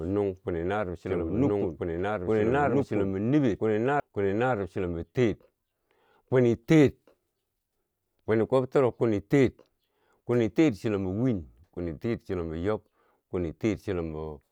chilombo nuung, kwini narob chilombo nukkun, kwini narob chilombo niber, kwini narob chilombo teer, kwini teer, kwini kwob toro kwini teer, kwini teer chilombo win, kwini kwini teer chilombo yob, kwini teer chilombo